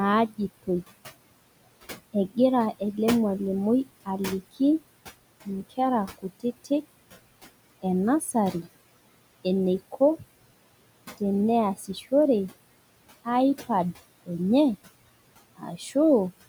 najitoi egira ele malimui aliki nkera kutitik enasari eniko tenameasishore ipad lenye ashu